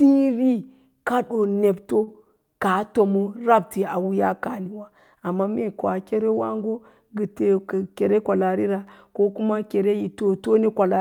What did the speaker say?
tiiri kaɗoo nebto kaa tomo rabte a wiiyaa kaahni wá, amma mee koa kerewáágo ngə ker kere kwalaarira, ko kuma kere yi too tone